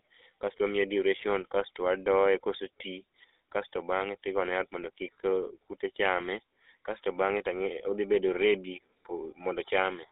kasto wamiye duration ,kasto wadoye kosetii .Kasto bang'e tigone yath mondo kik kute chame, kasto bang'e tange, to odhi bedo ready mondo ochame